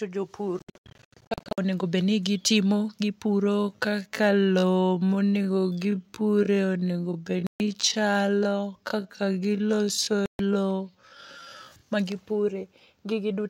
jopur kaka onego bedni gitimo, gipuro, kaka loo monego gipure onego bedni chalo, kaka giloso loo ma gipure. Gigi duto